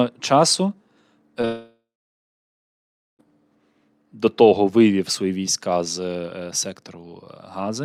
часу. до того вивів свої війська з е, сектору Гази.